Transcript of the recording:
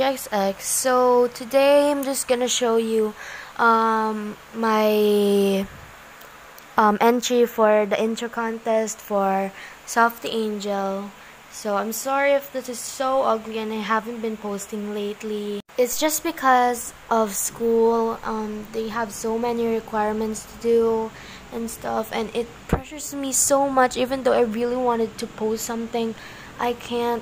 So today I'm just gonna show you um, my um, entry for the intro contest for Softy Angel. So I'm sorry if this is so ugly and I haven't been posting lately. It's just because of school. Um, they have so many requirements to do and stuff, and it pressures me so much. Even though I really wanted to post something, I can't